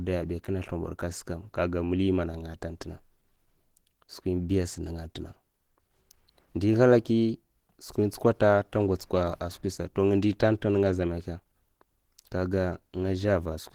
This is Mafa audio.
adè lèkon sai man kadè vizi kada wèrè ndiko a lèkonè dè man nga kam amba mana anga n'gih va bi domin babba ga kam n'gau lèkonè wuday a lèkonè bi, ndi ngidèhi tashika tachi ndohi ngidè a ngozngaya atsina agada wudaiya a bi akinna slombad kat'sa kam kaga mali mana ngan nga ntenta na skwin biya sa nenga ntena, ndi nhalaki skwi'n tsukwot'nta ngots ka skwisa to nga ndi ntenta za maka? Kaga nga zhe ava